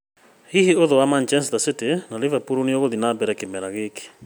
Hihi ũthũ wa Manchester City na Liverpool nĩũgũthiĩ na mbere kĩmera gĩkĩ?